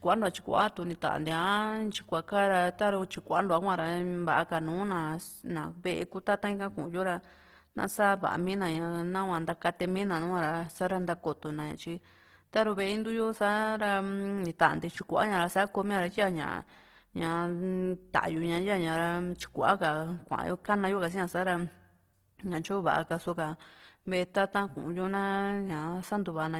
chikuana chikuatu nitania a chikuva kaa taru chikua tukuaa kuvara va'aka nuna ss naa ve'e kutata ika kuuo ra naa savamina nua takatie mina nu'ua ra saara takotuna chi taru ve'e intuyo sara nitanu nita xikuara sakomia ra yieña tayuyara, yieña ra chikuaka kuao kanayoka xiiya ra tachiñu vaaka suuka, ve'e tata kuyuo naa ya'a satuvana